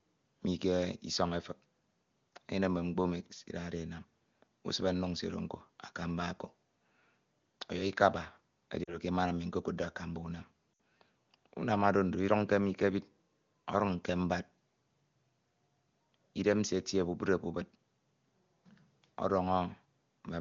mike isọñ edik enyene mmk mkpo esikamede nduk nsie oro enam usibe nduk nsie usi akamba ọkuk, ọyọhọ ikaba edi ani nko kuddi akamba unam unam oro ndo iduñke mi ke edid, ọduñ ke mbad, idem nsie etie obubid obubid ọdọñọ mme